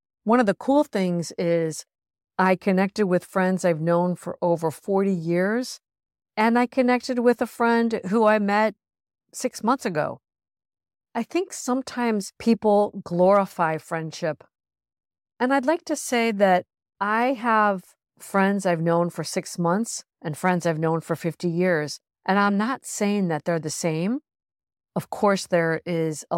One of the cool things is I connected with friends I've known for over 40 years, and I connected with a friend who I met six months ago. I think sometimes people glorify friendship. And I'd like to say that I have friends I've known for six months and friends I've known for 50 years. And I'm not saying that they're the same. Of course, there is a